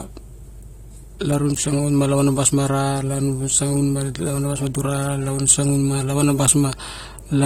larun sangaun ma laanavas ma ra larun sangaun ma lavanavas ma dura larun sangaun ma lavanavas ma